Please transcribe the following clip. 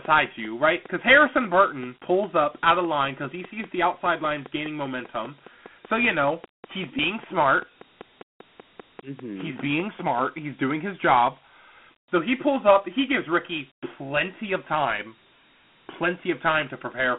beside you, right? Because Harrison Burton pulls up out of line because he sees the outside lines gaining momentum. So, you know, he's being smart. Mm-hmm. He's being smart. He's doing his job. Though he pulls up, he gives Ricky plenty of time, plenty of time to prepare